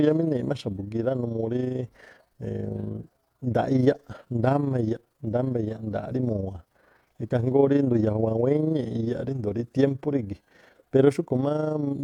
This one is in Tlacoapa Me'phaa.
nuyámíni̱iꞌ má xa̱bu̱ gii̱ rá, numuu ríí nda̱a̱ꞌ iyaꞌ, ndáma iyaꞌ, ndáma iyaꞌ, nda̱a̱ rí mu̱wa̱a̱n, ikhaa jngóó rí ndu̱ya̱wa̱an wéñíi̱ꞌ iyaꞌ ríjndo̱o rí tiémpú rígi̱, pero xúꞌkhu̱ má